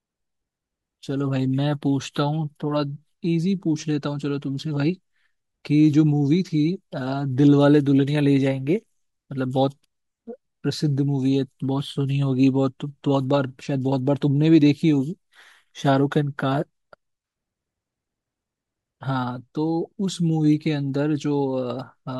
चलो भाई मैं पूछता हूँ थोड़ा इजी पूछ लेता हूँ चलो तुमसे भाई कि जो मूवी थी आ, दिल वाले दुल्हनिया ले जाएंगे मतलब बहुत प्रसिद्ध मूवी है बहुत सुनी होगी बहुत बहुत बार शायद बहुत बार तुमने भी देखी होगी शाहरुख खान का हाँ तो उस मूवी के अंदर जो अ, अ,